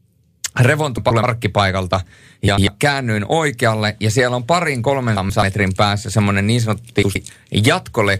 Revontulen parkkipaikalta – ja käännyin oikealle ja siellä on parin 300 metrin päässä semmoinen niin sanotusti jatkoleksan